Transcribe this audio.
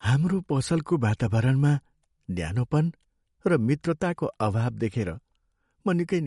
हाम्रो पसलको वातावरणमा न्यानोपन र मित्रताको अभाव देखेर म निकै